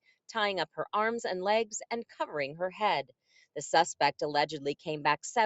tying up her arms and legs, and covering her head. The suspect allegedly came back